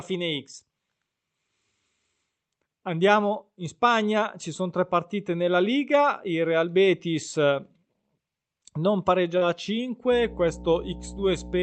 fine X. Andiamo in Spagna, ci sono tre partite nella Liga, il Real Betis eh, non pareggia a 5, questo X2 spero